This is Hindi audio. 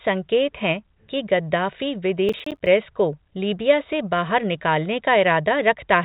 संकेत हैं कि गद्दाफ़ी विदेशी प्रेस को लीबिया से बाहर निकालने का इरादा रखता